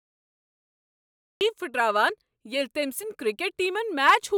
V پھٹراوان ییٚلہ تٔمۍ سٕنٛدۍ کرکٹ ٹیمن میچ